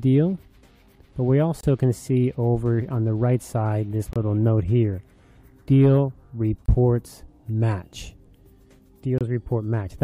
deal. But we also can see over on the right side this little note here. Deal reports match deals report match.